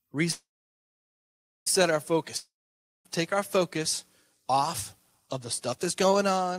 Reset our focus. take our focus off of the stuff that's going on,